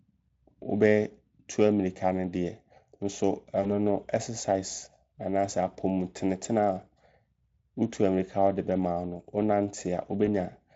wobɛtu ammirika deɛ. Nso ɛno no exercise anaasɛ apɔmutenetene a sɛ wotu ammirika a ɔde bɛma wo no sɛ wonante a wobɛnya